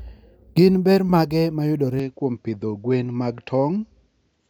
Gin ber mage mayudore kuom pidho gwen mag tong?